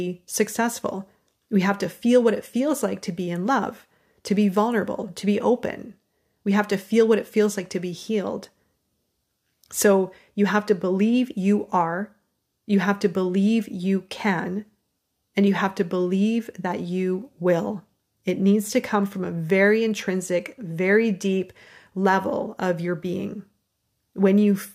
be successful. We have to feel what it feels like to be in love, to be vulnerable, to be open. We have to feel what it feels like to be healed. So you have to believe you are, you have to believe you can, and you have to believe that you will. It needs to come from a very intrinsic, very deep level of your being. When you